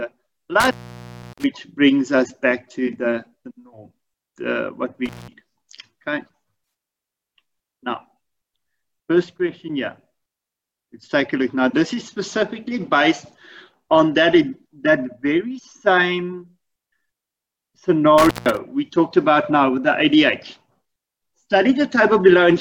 blood, which brings us back to the, the norm, the, what we Okay. Now, first question here. Let's take a look. Now, this is specifically based on that, that very same scenario we talked about now with the ADH. Study the table below and